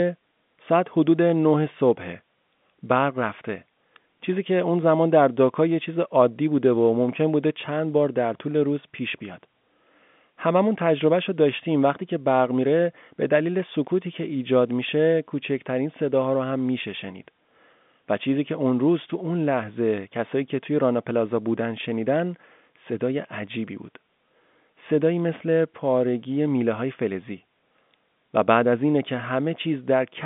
ساعت حدود نه صبحه. برق رفته. چیزی که اون زمان در داکا یه چیز عادی بوده و ممکن بوده چند بار در طول روز پیش بیاد. هممون تجربهش رو داشتیم وقتی که برق میره به دلیل سکوتی که ایجاد میشه کوچکترین صداها رو هم میشه شنید. و چیزی که اون روز تو اون لحظه کسایی که توی رانا پلازا بودن شنیدن صدای عجیبی بود. صدایی مثل پارگی میله های فلزی. و بعد از اینه که همه چیز در